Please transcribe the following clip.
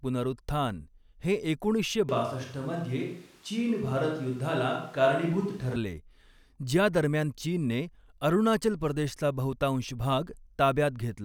पुनरुत्थान हे एकोणीसशे बासष्ट मध्ये चीन भारत युद्धाला कारणीभूत ठरले, ज्या दरम्यान चीनने अरुणाचल प्रदेशचा बहुतांश भाग ताब्यात घेतला.